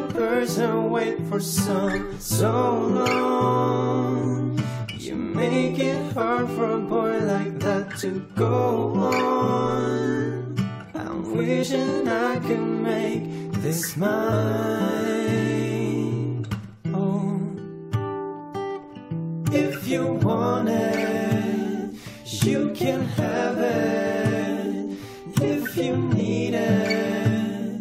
papers and wait for sun so long You make it hard for a boy like that to go on I'm wishing I could make this mine Oh If you want it, you can have